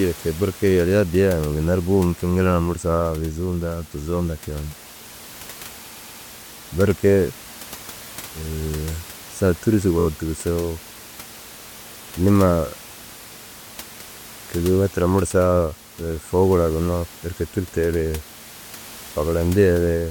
jire kege berke yaliya addi aya ŋa ginna ru buu mûnkin ŋila hunaa mursaa aguzuu nda tuzoo nda kege. Berke sa tûrusuu gortigisoo nima kilometira mursaa foo gor ginna berke tûrteere fagayindeere